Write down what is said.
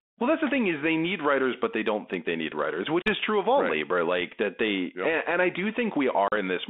Well, that's the thing is they need writers, but they don't think they need writers, which is true of all right. labor. Like that they, yep. and, and I do think we are in this